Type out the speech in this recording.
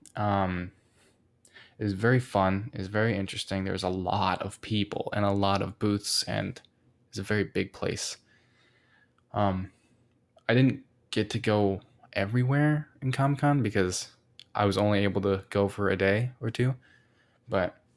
Um, is very fun. Is very interesting. There's a lot of people and a lot of booths, and it's a very big place. Um, I didn't get to go everywhere in Comic Con because I was only able to go for a day or two, but